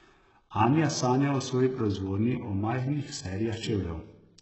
Anja sanja o svoji proizvodnji, o majhnih serijah čevljev.